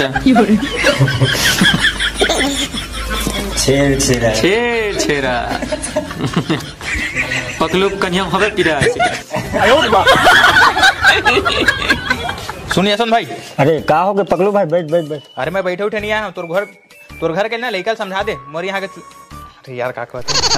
की कहाँ से छेड़छेड़ा पकलुक कन्हैया हवे पिरा सुनिए सुन भाई अरे का हो गए पकलू भाई बैठ बैठ बैठ अरे मैं बैठे उठे नहीं आया हूँ तुर घर तुर घर के ना लेकर समझा दे मोर यहाँ के अरे यार का चल